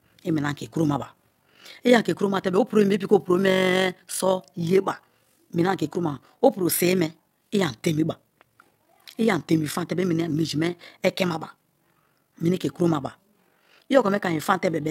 i meni ani ke kuromaba i ani ke kuroma te opuro emi i piki̱ o̱pu̱ro me̱-e̱e̱ so̱ ye ba me̱ni̱ ani̱ ke ku̱ro̱maba opuro sibi-me i ana temiba. I̱ ani temi famte bee i̱ meni ani minji ekema-ba aneme ke kuroma ba. I̱ okome ke̱ aniye femte